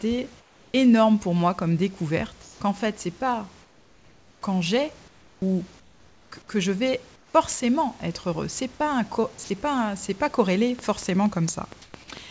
été énorme pour moi comme découverte, qu'en fait, c'est pas quand j'ai ou que je vais forcément être heureuse C'est pas un c'est pas c'est pas corrélé forcément comme ça.